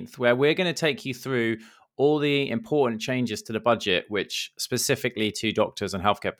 where we're going to take you through all the important changes to the budget which specifically to doctors and healthcare